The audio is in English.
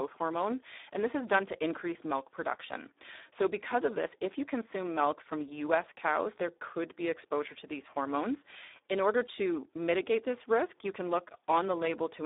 hormone. And this is done to increase milk production. So, because of this, if you consume milk from US cows, there could be exposure to these hormones. In order to mitigate this risk, you can look on the label to